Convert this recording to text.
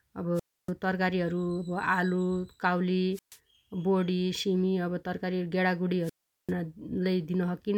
अब तरकारीहरु आलु, काउली, बोडी, सिमी, अब गेडागुडीहरु दिन सक्किनो